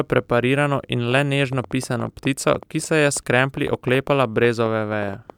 preparirano in le nežno pisano ptico, ki se je s kremplji oklepala brezove veje.